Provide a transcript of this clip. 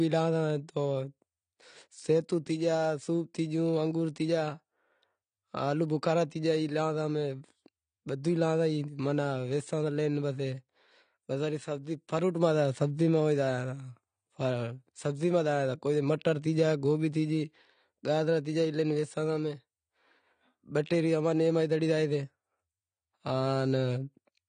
بھی لاں تا، صوف تھی گیو، انگور تھی گیو آن آلو بخارا تھی گیا ای لاں تا امیں، بدہی لاں تا کوئی گوبی تھی گئی، مٹر تھی گیا اے لے ویساں تا امیں۔ بہ ٹے روپیا اماں ناں ایئے ماں زڑی زائیں تا۔ آن